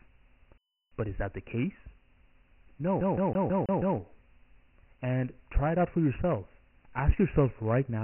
But is that the case? No. And try it out for yourself. Ask yourself right